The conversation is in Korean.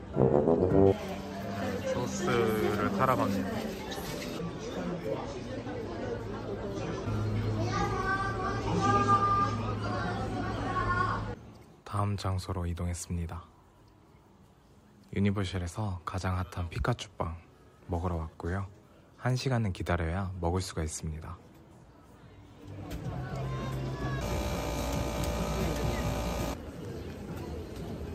소스를 타러 갑니다. 다음 장소로 이동했습니다. 유니버셜에서 가장 핫한 피카츄빵 먹으러 왔고요. 1시간은 기다려야 먹을 수가 있습니다.